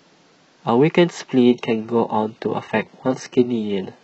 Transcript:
A weakened spleen can go on to affect one's Kidney Yin